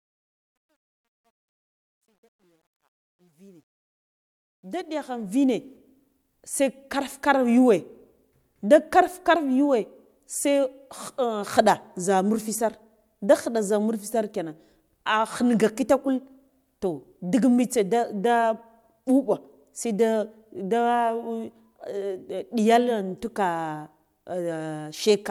nzika nzikan bafna seda diya kha invine da diyakha vine se karfa kara yuwe da karfa kar yuwe se kha khiɗa zha mufi sar da khida zha murfi sar kenan ah khinga kitakul to adik mitse da de ɓuɓa sai da da ɗiyal ntuka sheka